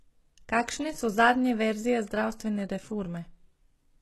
Kakšne so zadnje verzije zdravstvene reforme?